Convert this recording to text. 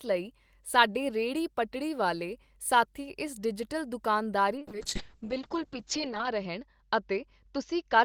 ਲਈ, ਸਾਡੇ ਰੇਹੜੀ ਪਟੜੀ ਵਾਲੇ ਸਾਥੀ ਇਸ ਡਿਜੀਟਲ ਦੁਕਾਨਦਾਰੀ ਵਿੱਚ ਬਿਲਕੁਂਲ ਪਿੱਛੇ ਨਾ ਰਹਿਣ, ਅਤੇ ਤੁਸੀਂ ਕਰ